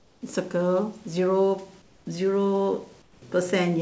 circle zero zero percent